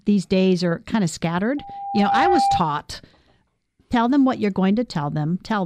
these days are kind of scattered. You know, I was taught tell them what you're going to tell them, tell